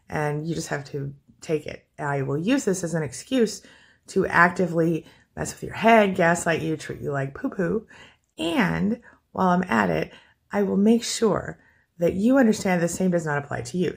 and you just have to take it. I will use this as an excuse to actively mess with your head, gaslight you, treat you like poo poo, and while I'm at it, I will make sure that you understand the same does not apply to you.